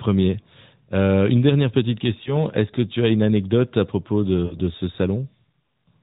premiers. une dernière petite question. Est-ce que tu as une anecdote à propos de, ce salon